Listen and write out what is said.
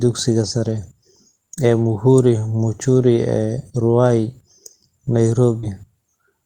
dugsiga sare ee Muhuri Muchiri ee Ruai, Nairobi,